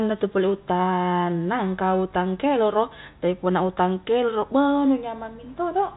manna intu pole utang nangka, utang keloro, tapi punna utang keloro, bou nu nyamang mentodo,